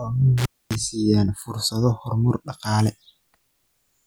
Xooluhu siinayaan fursado horumar dhaqaale.